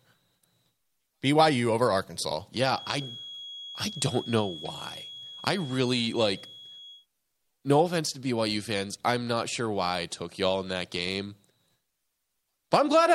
BYU over Arkansas. Yeah, I I don't know why. I really like no offense to BYU fans, I'm not sure why I took y'all in that game. But I'm glad I